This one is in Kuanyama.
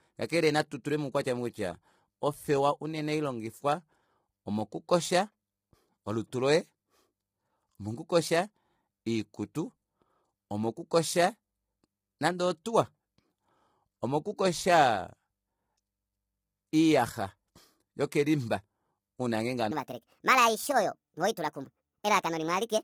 kakele natu tule moukwatya ou kutya ofewa unene ohailongifwa mokukosha olutu loye omokukosha oikutu omokukosha nande outuwa omokukosha iyaaxa yokelimba uuna ngenge ovanhu vateleka maala aishe ooyo ngenge oweitula kumwe elalakano limwe alike